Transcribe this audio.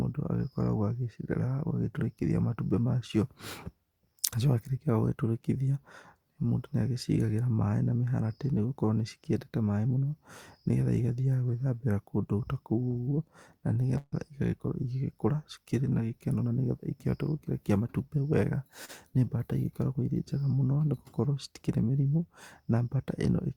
mũndũ agĩkoragwo agĩcirera, ũgagĩtũrĩkithia matumbi macio. Agacoka akĩrĩkia gũgĩtũrĩkithia, mũndũ nĩagĩcigagĩra maĩ na mĩharatĩ nĩgũkorwo nĩcikĩendete maĩ mũno. Nĩgetha igathiaga gwĩthambĩra kũndũ ta kũu ũguo, na nĩgetha igagĩkorwo igĩgĩkũra cikĩrĩ na gĩkeno na nĩgetha ikĩhote gũkĩrekia matumbĩ wega. Nĩ mbata igĩkoragwo ĩkĩrĩ njega mũno, nĩgũkorwo citikĩrĩ mĩrimũ na mbata ĩno